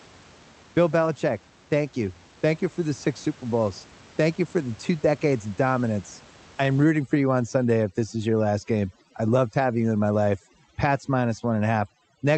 Bill Belichick, thank you. Thank you for the six Super Bowls. Thank you for the two decades of dominance. I am rooting for you on Sunday if this is your last game. I loved having you in my life. Pats minus one and a half. Next one,